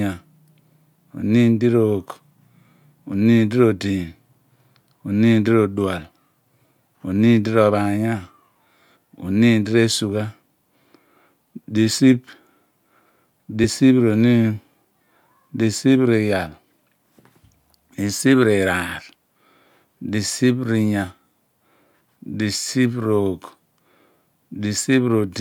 oniin di r'odual oniin di r'ephanya oniin di r'esugha disigh diseph r'oniin diseph r'iyal diseph r'iraar disuph r'odiiny